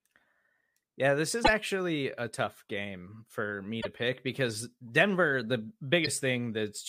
Yeah, this is actually a tough game for me to pick because Denver, the biggest thing that's